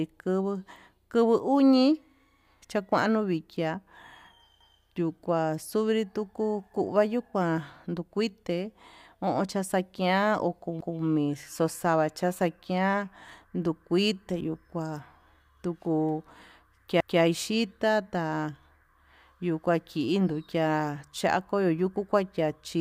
kuvuu kuvuu uñi chakuano vikiá yuu kua xuvi tuku kuu vayuu kuan, ndukuite ho chaxakián komi xaxava chaxakián nduu kuite yuu kuá tuku kiaxhita ta'a yuu kua kii ndukiá cha'a kuyu yuku kua